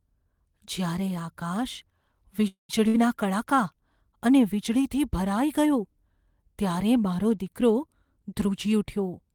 જ્યારે આકાશ વીજળીના કડાકા અને વીજળીથી ભરાઈ ગયું ત્યારે મારો દીકરો ધ્રુજી ઉઠ્યો.